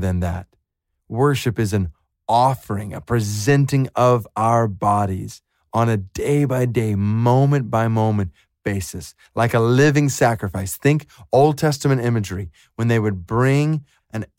than that. Worship is an offering, a presenting of our bodies on a day by day, moment by moment basis, like a living sacrifice. Think Old Testament imagery when they would bring an